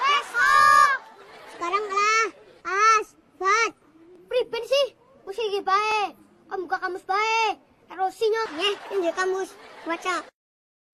pikir baik. Om buka kamus baik. Erosinya. Nyeh, ini kamus. Baca.